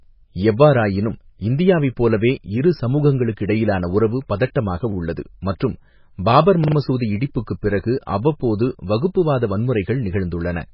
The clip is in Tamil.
எவ்வாறாயினும், இந்தியாவைப் போலவே, இரு சமூகங்களுக்கிடையிலான உறவு பதட்டமாக உள்ளது மற்றும் பாபர் மசூதி இடிப்புக்குப் பிறகு அவ்வப்போது வகுப்புவாத வன்முறைகள் நிகழ்ந்துள்ளன.